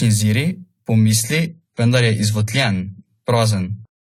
Ziri, pomisli, vendar je izvotljen, prazen.